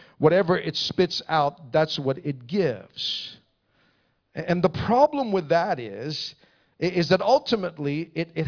whatever it spits out, that's what it gives. And the problem with that is, is that ultimately it, it,